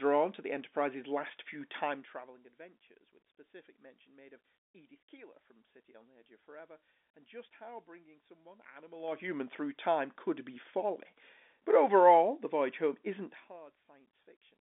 drawn to the Enterprise's last few time travelling adventures, with specific mention made of Edith Keeler from City on the Edge of Forever, and just how bringing someone, animal or human, through time could be folly. But overall, The Voyage Home isn't hard science fiction.